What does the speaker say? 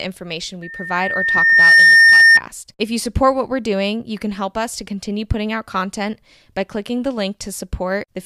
information we provide or talk about in this podcast. If you support what we're doing, you can help us to continue putting out content by clicking the link to support the